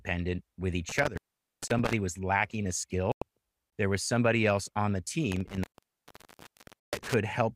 with each was lacking a skill, there was somebody else on the team could help